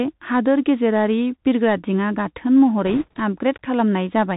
हादोर गेजेरारि बिरग्रा दिङा गाथोन महरै आपग्रेड खालामनाय जाबाय।